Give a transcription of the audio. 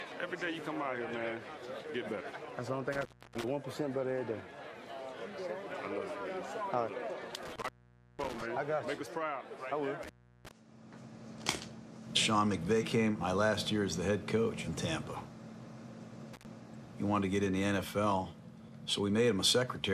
Every day you come out here, man, get better. That's the only thing 1% better every day. I love it. All right. man. I got you. Make us proud. I will. Sean McVay came, my last year as the head coach in Tampa. He wanted to get in the NFL, so we made him a secretary,